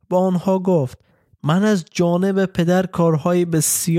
با آنها گفت من از جانب پدر کارهای بسیار